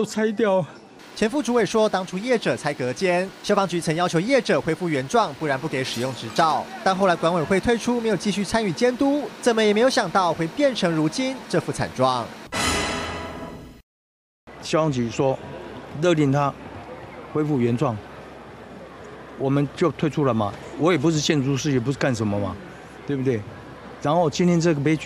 拆掉。前副主委说：“当初业者拆隔间，消防局曾要求业者恢复原状，不然不给使用执照。但后来管委会退出，没有继续参与监督，怎么也没有想到会变成如今这副惨状。”消防局说：“勒令他恢复原状，我们就退出了嘛。我也不是建筑师，也不是干什么嘛，对不对？然后今天这个悲剧